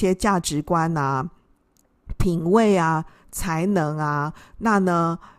些价值观啊、品味啊、才能啊，那呢，